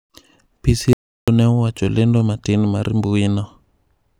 ,Piccirillo ne owacho lendo matin mar mbuyino .